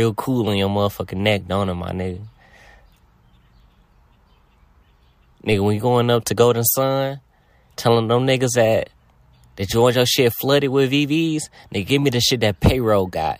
cool on your motherfucking neck, don't it, my nigga? Nigga, when you going up to Golden Sun, telling them niggas that that you want your shit flooded with VVs, nigga, give me the shit that payroll got.